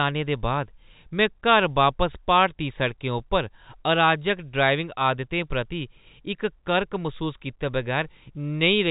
चलाने दे बाद, में घर बापस भारती सड़कें उप्पर अराजक ड्राइविंग आदतें प्रति इक करक मसूस कीते बगैर नेईं